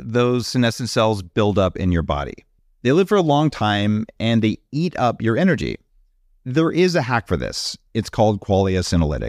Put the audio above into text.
those senescent cells build up in your body. They live for a long time and they eat up your energy. There is a hack for this. It's called Qualia Senolytic.